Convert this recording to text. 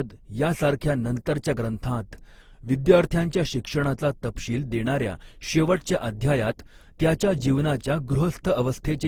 सारख्या नंतरच्या ग्रंथांत, विद्यार्थ्याच्या शिक्षणाचा तपशील देणाऱ्या शेवटच्या अध्यायात, त्याच्या जीवनाच्या गृहस्थ अवस्थेचे